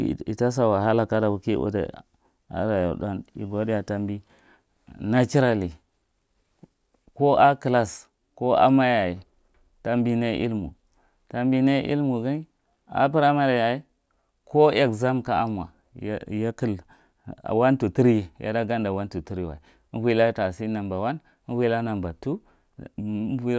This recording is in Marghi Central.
itasa wahala kiudi alyaύdan igadiye atambe naturally ka ako class ko ama yaye tabi nai ilmu tabi nai ilmuge ako primary yaye ko exam ka a mo yaccle one to thre umvo laka yada gatda one to three wa umvolaka itasi number one umvolaka itasi number two umvora